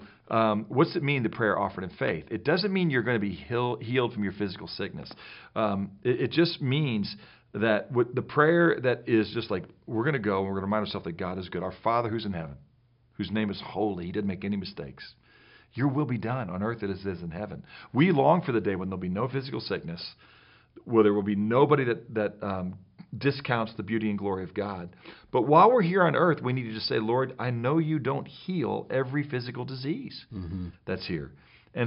um, what's it mean, the prayer offered in faith? It doesn't mean you're going to be heal, healed from your physical sickness. Um, it, it, just means that what, the prayer that is just like, we're going to go and we're going to remind ourselves that God is good. Our Father who's in heaven, whose name is holy, he didn't make any mistakes. Your will be done on earth as it is in heaven. We long for the day when there'll be no physical sickness, where there will be nobody that, that um, discounts the beauty and glory of God. But while we're here on earth, we need to just say, Lord, I know you don't heal every physical disease mm-hmm. that's here. And